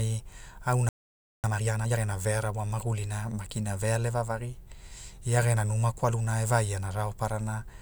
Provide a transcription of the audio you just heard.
auna ma giana ia gena vearawa magulina maki vealeva vagi, ia gena numa kwaluna e vaiana raoparana,